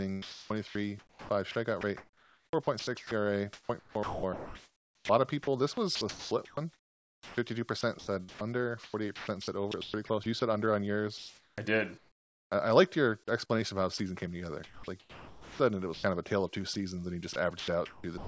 innings, twenty-three point five strikeout rate, four point six ERA, 0.4 WAR. A lot of people. This was a split one. Like fifty-two percent said under, forty-eight percent said over. It was pretty close. You said under on yours. I did. I, liked your explanation of how the season came together because, like you, like you said, it was kind of a tale of two seasons, and he just averaged out into this